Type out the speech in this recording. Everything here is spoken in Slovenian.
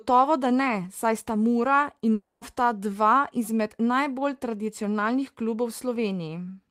Gotovo da ne, saj sta Mura in Nafta dva izmed najbolj tradicionalnih klubov v Sloveniji.